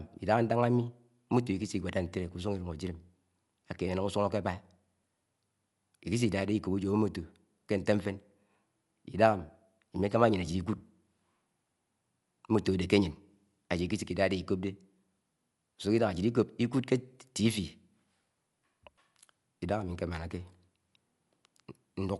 iḏahá ntalami nkpo̱ uwad ikisi iwada ntei̱é ke̱ usuṉ ájid ámi, akene naha usún áké ábá jkúsi ida̱da̱ iko̱p ujo̱ mkpo̱ uwa ke nte nfen, idaha mmi ikákáma áyẹn aji̱ḍ ịkud nkpo uwad ke, ãye̱ṉ ajid, ikisi, idada, ikopde ṉsuho̱ idaha ojid ikúd ké ẽkéme ũtan iko, idaha, ami ñkemanake ndu̱k